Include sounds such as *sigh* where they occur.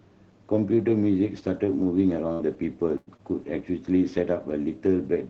computer music started moving around the people could *unintelligible* set up *unintelligible* little bedroom